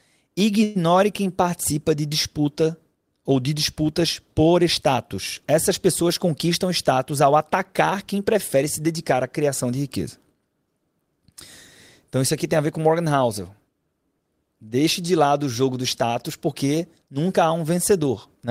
Ignore quem participa de disputa ou de disputas por status. Essas pessoas conquistam status ao atacar quem prefere se dedicar à criação de riqueza. Então isso aqui tem a ver com Morgan Housel. Deixe de lado o jogo do status porque nunca há um vencedor.